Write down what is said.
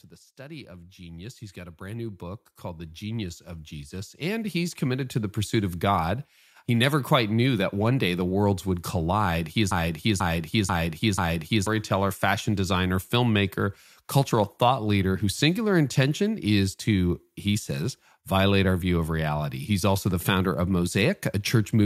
to the study of genius. He's got a brand new book called The Genius of Jesus, and he's committed to the pursuit of God. He never quite knew that one day the worlds would collide. He is storyteller, fashion designer, filmmaker, cultural thought leader whose singular intention is to, he says, violate our view of reality. He's also the founder of Mosaic, a church